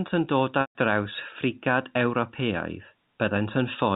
yn dod draws ffrigad Ewropeaidd byddent yn ffoi.